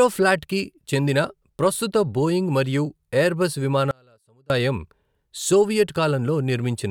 ఏరోఫ్లాట్కి చెందిన ప్రస్తుత బోయింగ్ మరియు ఎయిర్బస్ విమానాల సముదాయం సోవియట్ కాలంలో నిర్మించినది.